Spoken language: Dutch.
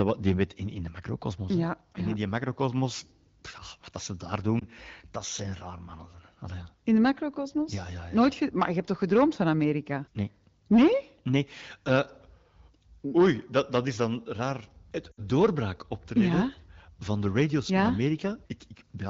die weet in, in de macrocosmos. Ja, en in die macrocosmos, wat dat ze daar doen, dat zijn raar mannen. Allee. In de macrocosmos? Ja, ja, ja. Nooit maar je hebt toch gedroomd van Amerika? Nee. Nee? Nee. Eh, oei, dat, dat is dan raar. Het, het doorbraak optreden. Ja van de radios in Amerika. Ik, ik, ben